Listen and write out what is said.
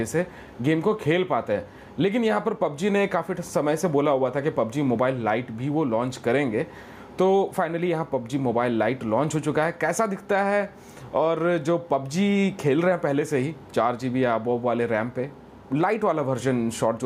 से गेम को खेल पाते हैं लेकिन यहाँ पर पबजी ने काफ़ी समय से बोला हुआ था कि पबजी मोबाइल लाइट भी वो लॉन्च करेंगे तो फाइनली यहाँ पबजी मोबाइल लाइट लॉन्च हो चुका है कैसा दिखता है और जो पबजी खेल रहे हैं पहले से ही चार जी बी वाले रैम पे लाइट वाला वर्जन शॉट जो